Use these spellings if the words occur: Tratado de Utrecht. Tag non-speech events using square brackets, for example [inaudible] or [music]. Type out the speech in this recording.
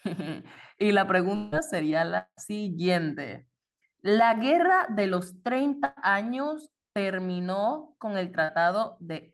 [laughs] Y la pregunta sería la siguiente. ¿La guerra de los 30 años terminó con el Tratado de